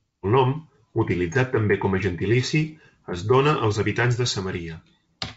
El nom, utilitzat també com a gentilici, es dóna als habitants de Samaria.